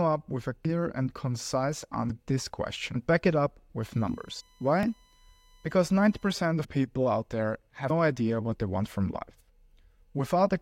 up with a clear and concise answer to this question and back it up with numbers. Why? Because 90% of people out there have no idea what they want from life. Without a